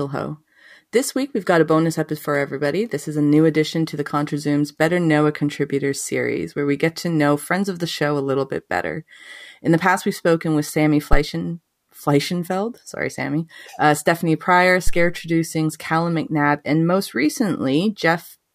Ho. This week, we've got a bonus episode for everybody. This is a new addition to the ContraZoom's Better Know a Contributor series, where we get to know friends of the show a little bit better. In the past, we've spoken with Sammy Fleischman. Fleischenfeld, sorry, Sammy, uh, Stephanie Pryor, Scare Traducings, Callum McNabb, and most recently, Jeff